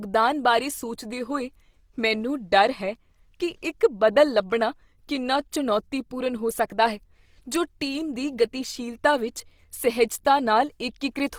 ਯੋਗਦਾਨ ਬਾਰੇ ਸੋਚਦੇ ਹੋਏ, ਮੈਨੂੰ ਡਰ ਹੈ ਕੀ ਇੱਕ ਬਦਲ ਲੱਭਣਾ ਕਿੰਨਾ ਚੁਣੌਤੀਪੂਰਨ ਹੋ ਸਕਦਾ ਹੈ ਜੋ ਟੀਮ ਦੀ ਗਤੀਸ਼ੀਲਤਾ ਵਿੱਚ ਸਹਿਜਤਾ ਨਾਲ ਏਕੀਕ੍ਰਿਤ